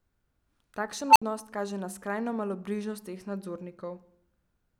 Takšen odnos kaže na skrajno malobrižnost teh nadzornikov.